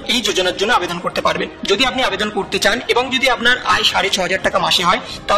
এই যোজনার জন্য আবেদন করতে পারবেন যদি আপনি আবেদন করতে চান এবং যদি আপনার আয় সাড়ে ছ হাজার টাকা মাসে হয় তাহলে